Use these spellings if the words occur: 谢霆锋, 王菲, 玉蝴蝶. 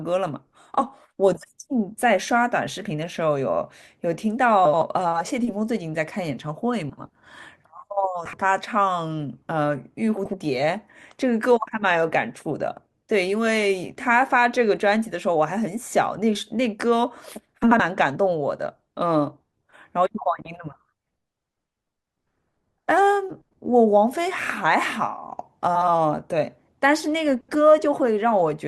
歌了嘛。哦，我最近在刷短视频的时候有有听到，呃，谢霆锋最近在开演唱会嘛，哦，他唱呃《玉蝴蝶》这个歌，我还蛮有感触的。对，因为他发这个专辑的时候我还很小，那时那歌还蛮感动我的，嗯，然后就网易。嗯，我王菲还好，哦，对，但是那个歌就会让我觉